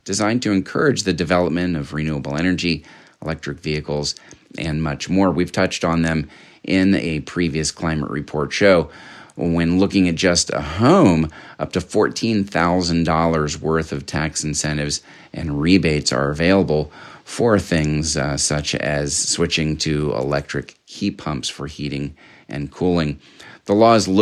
designed to encourage the development of renewable energy, electric vehicles, and much more. We've touched on them in a previous climate report show. When looking at just a home, up to $14,000 worth of tax incentives and rebates are available for things uh, such as switching to electric heat pumps for heating and cooling. The law is